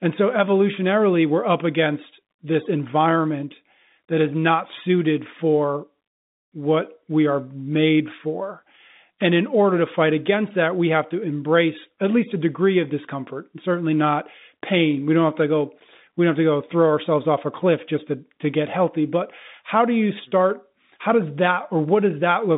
And so evolutionarily, we're up against this environment that is not suited for what we are made for. And in order to fight against that, we have to embrace at least a degree of discomfort, certainly not pain. We don't have to go, we don't have to go throw ourselves off a cliff just to, to get healthy. But how do you start? How does that, or what does that look